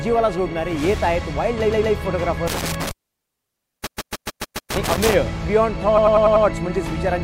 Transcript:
सजीवाला जोडणारे येत आहेत wild life photographers beyond thoughts म्हणजेच विचारांच्या